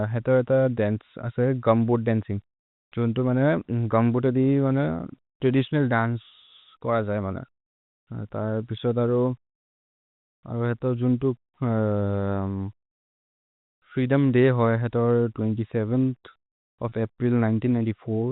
हेतो रेत दन्चे, असे गुम्बो दन्चिन्ग्। जुन्तो मने गुम्बो तते दि मने त्रदितिओनल् दन्चे कोर जये मने। तये प्रिस दरो, अरो हेतो जुन्तो फ्रीदोम् दय् होइ, हेतो त्वेन्त्य् सेवेन्थ् ओफ् अप्रिल् उन्निस् सो छौरसि,